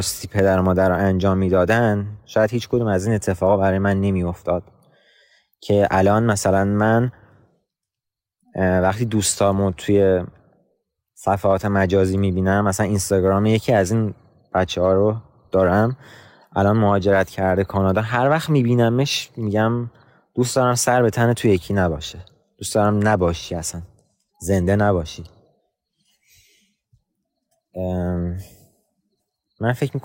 درستی پدر و مادر رو انجام میدادن شاید هیچ کدوم از این اتفاقا برای من نمیافتاد که الان مثلا من وقتی دوستامو توی صفحات مجازی میبینم مثلا اینستاگرام یکی از این بچه ها رو دارم الان مهاجرت کرده کانادا هر وقت میبینمش میگم دوست دارم سر به تن توی یکی نباشه دوست دارم نباشی اصلا زنده نباشی من فکر